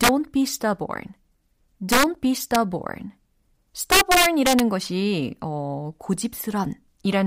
Don't be stubborn. Don't be stubborn. stubborn이라는 것이 어, 고집스런 이라는